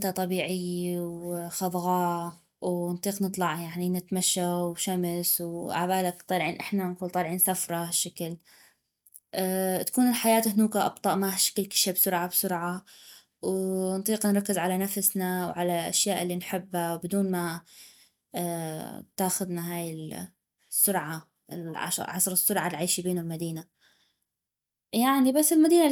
طبيعي وخظغا نطيق نطلع يعني نتمشى وشمس عابلك، احنا نقول، طيلعين سفرة هشكل <> تكون الحياة هنوك أبطأ ما هشكل كل شي بسرعة بسرعة و<> نطيق نركز على نفسنا وعلى أشياء الي نحبه بدون ما <> تاخذنا هاي ال<> سرعة عصر السرعة الي عيشي بينو المدينة يعني بس المدينة